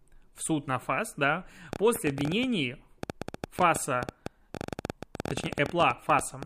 в суд на фас, да, после обвинений фаса, точнее, Apple фасом